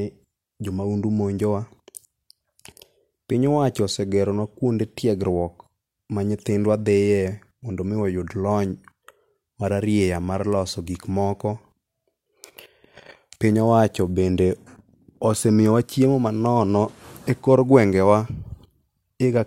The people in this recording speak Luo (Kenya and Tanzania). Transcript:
jomahundu monjo wa. Piny owacho osegero nwa kwonde tiegruok ma nyithindwa dhiye mondo omi oyud lony parariya mar loso gik moko. Piny owacho bende osemiyowa chiemo manono e kor gwengewa higa